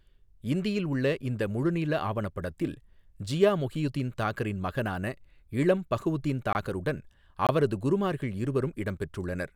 ஹிந்தியில் உள்ள இந்த முழு நீள ஆவணப்படத்தில், ஜியா மொகியுதீன் தாகரின் மகனான இளம் பஹவுதீன் தாகருடன் அவரது குருமார்கள் இருவரும் இடம்பெற்றுள்ளனர்.